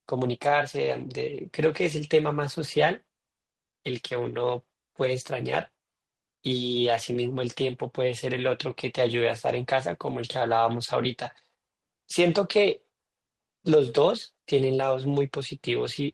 comunicarse, de, creo que es el tema más social, el que uno puede extrañar y asimismo el tiempo puede ser el otro que te ayude a estar en casa, como el que hablábamos ahorita. Siento que los dos tienen lados muy positivos y,